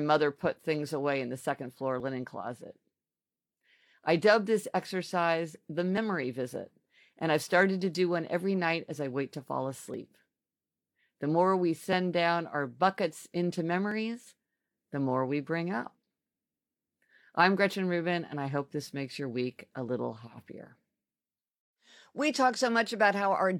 mother put things away in the second floor linen closet. I dubbed this exercise the memory visit, and I've started to do one every night as I wait to fall asleep. The more we send down our buckets into memories, the more we bring up. I'm Gretchen Rubin, and I hope this makes your week a little happier. We talk so much about how our